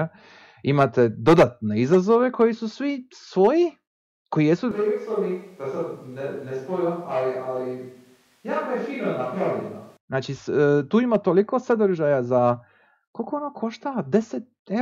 imate dodatne izazove koji su svi svoji, koji jesu remixovi, da sad ne, ne spojlam, ali, ali jako je fino napravljeno. Znači, e, tu ima toliko sadržaja za, koliko ono košta? 10